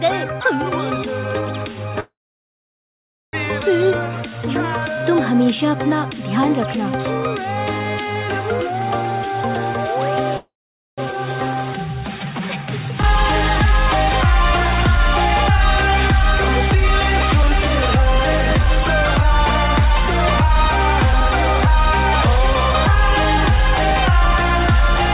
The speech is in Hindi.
गए हम्म। तुम हमेशा अपना ध्यान रखना